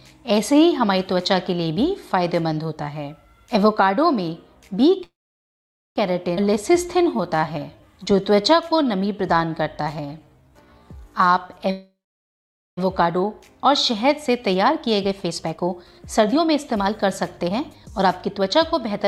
ऐसे ही हमारी त्वचा के लिए भी फायदेमंद होता है एवोकाडो में बी कैरेटिन लेसिस्थिन होता है जो त्वचा को नमी प्रदान करता है आप एवोकाडो और शहद से तैयार किए गए फेस पैक को सर्दियों में इस्तेमाल कर सकते हैं और आपकी त्वचा को बेहतर